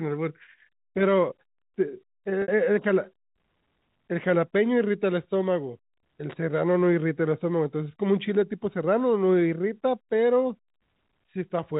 albur. Pero te- eh, eh, el jala- El jalapeño irrita el estómago. El serrano no irrita el estómago. Entonces es como un chile tipo serrano, no irrita, pero sí está